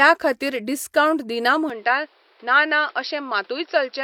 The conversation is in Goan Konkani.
त्या खातीर डिस्कावंट दिना म्हणटा ना ना अशें मातूय चलचें